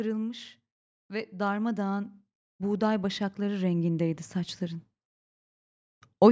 kırılmış ve darmadağın buğday başakları rengindeydi saçların.